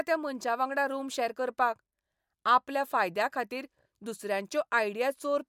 त्या मनशावांगडा room share करपाक. आपल्या फायद्याखातीर दुसऱ्यांच्यो आयडिया चोरपी